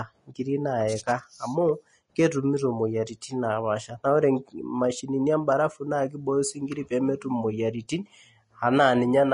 nkiri naika amu ketumito imoyiaritin napasha , naa ore imashinini embarafu naa kibooyo sii inkiri pemetum imoyiaritin anaa naimu